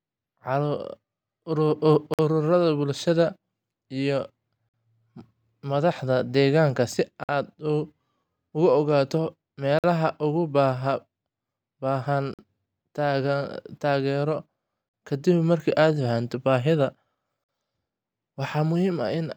ururada bulshada, iyo madaxda deegaanka si aad u ogaato meelaha ugu baahan taageero. Kadib markaad fahanto baahiyaha, waxaa muhiim ah in